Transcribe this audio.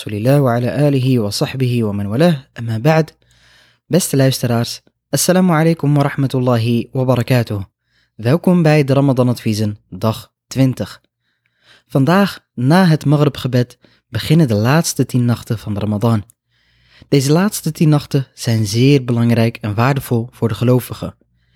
الله وعلى آله وصحبه ومن والاه أما بعد beste luisteraars Assalamu alaikum wa rahmatullahi wa barakatuh Welkom bij de Ramadan Adviezen dag 20 Vandaag na het Maghrib gebed beginnen de laatste 10 nachten van Ramadan Deze laatste 10 nachten zijn zeer belangrijk en waardevol voor de gelovigen